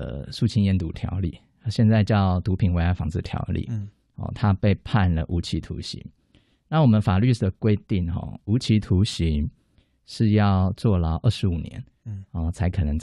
个《肃清烟毒条例》，现在叫《毒品危害防治条例》。嗯，哦，他被判了无期徒刑。那我们法律的规定，哈，无期徒刑是要坐牢二十五年，嗯，哦，才可能